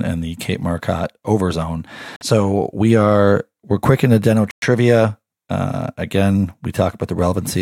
and the Kate Marcotte over zone. So we are we're quick into deno trivia. Uh, again, we talk about the relevancy